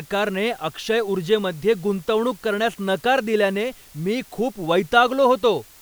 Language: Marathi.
सरकारने अक्षय ऊर्जेमध्ये गुंतवणूक करण्यास नकार दिल्याने मी खूप वैतागलो होतो.